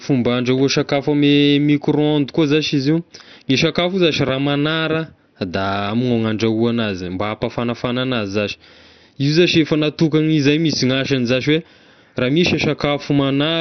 fomba handrahoa sakafo ame micro-ondes koa zashy izy io, e sakafo io zashy raha magnara da amignao gn'andrahoa anazy mba ampafagnafana anazy zashy, io zashy efa natokany izay mihisy ny asagny zashy hoe raha misy sakafo magnara